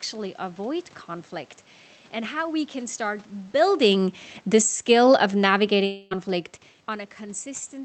actually avoid conflict, and how we can start building the skill of navigating conflict on a consistent